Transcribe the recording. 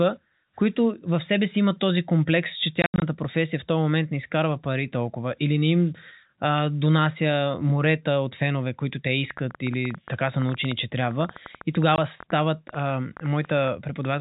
които в себе си имат този комплекс, че тяхната професия в този момент не изкарва пари толкова или не им а, донася морета от фенове, които те искат или така са научени, че трябва. И тогава стават, а, моята преподавателка